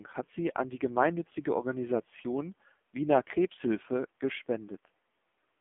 hat sie an die gemeinnützige Organisation "Wiener Krebshilfe" gespendet.